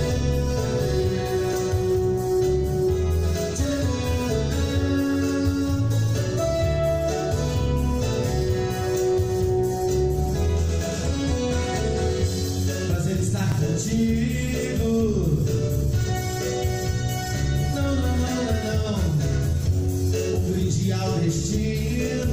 you.